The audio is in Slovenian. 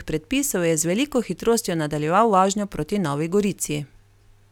predpisov je z veliko hitrostjo nadaljeval vožnjo proti Novi Gorici.